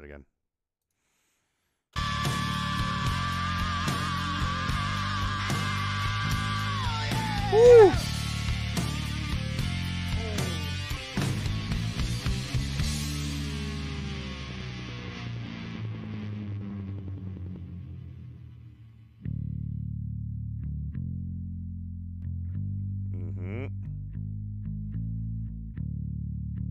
again. Woo!